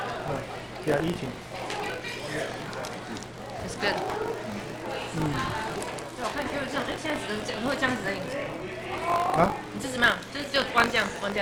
No. Yeah, eating. It's good. 嗯。对，我看你就是这样，哎，现在只能只会这样子的影子。啊？你这怎么样？就是就光这样子，光这